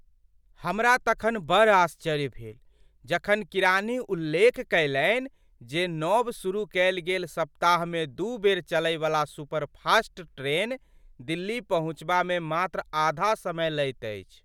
हमरा तखन बड़ आश्चर्य भेल जखन किरानी उल्लेख कयलनि जे नव शुरू कयल गेल सप्ताहमे दू बेर चलैवला सुपरफास्ट ट्रेन दिल्ली पहुँचबामे मात्र आधा समय लैत अछि!